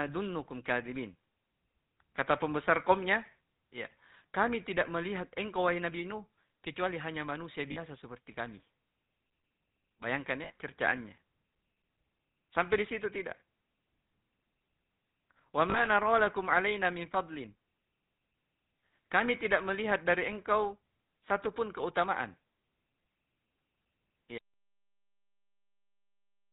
nadunnukum kadhibin. Kata pembesar komnya, ya, kami tidak melihat engkau wahai Nabi Nuh kecuali hanya manusia biasa seperti kami. Bayangkan cercaannya. Sampai di situ tidak. Wa ma narolakum alaina min fadlin. Kami tidak melihat dari engkau satupun keutamaan. Iya.